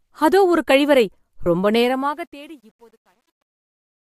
அதோ ஒரு கழிவறை! ரொம்ப நேரமாகத் தேடி இப்போது கண்ணில் பட்டுவிட்டது!